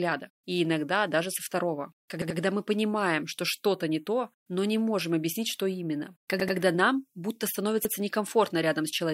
взгляда, и иногда даже со второго. Когда мы понимаем, что что-то не то, но не можем объяснить, что именно. Когда нам будто становится некомфортно рядом с